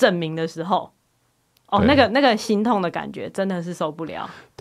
证明的时候，哦，那个那个心痛的感觉真的是受不了。